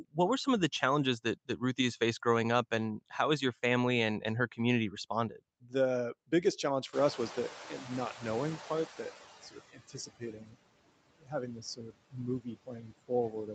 what were some of the challenges that, that Ruthie has faced growing up, and how has your family and, and her community responded? The biggest challenge for us was the eh, not knowing part, that sort of anticipating having this sort of movie playing forward of her